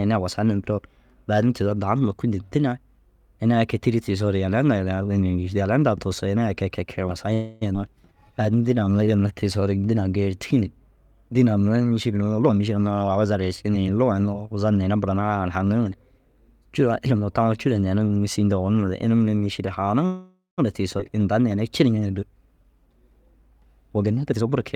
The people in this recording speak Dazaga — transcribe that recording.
ini ai wusaa nintiroo baadin tiisoo dau nduma kûi dîntu na ini ai kee tîri tiisoore yaliya ndaa yaliya ru goyi ni yaliya ndaa tuusoo ini ai kee kee kee wusaa yentiŋoo baadin dînaa mire ginna tiisoore dînaa geertiŋi ni. Dînaa mire mîšil lu luga mîšil unnu au zal eš inii luga unnu zal neere bura niŋaa ŋa ru haŋiŋ ni. Cûro ašam ru taŋoo cûro neere nuu sîindi owor numa re inuu mire mîšil haaniŋire tiisoore indan ina cir ñeŋire bêi. Woo ginna te tigisoo buru